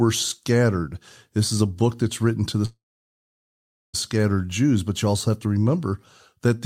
we're scattered. This is a book that's written to the scattered Jews, but you also have to remember that